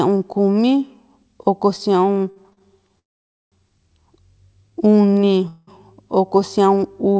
kumi, oko sia´un, uni, oko sia´un